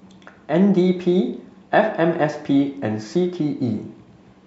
N D P F M S P and C T E